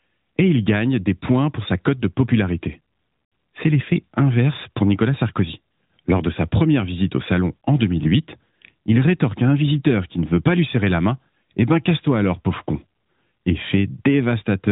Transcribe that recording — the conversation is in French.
et il gagne des points pour sa cote de popularité. C'est l'effet inverse pour Nicolas Sarkozy. Lors de sa première visite au salon en 2008, il rétorque à un visiteur qui ne veut pas lui serrer la main Eh ben, casse-toi alors, pauvre con Effet dévastateur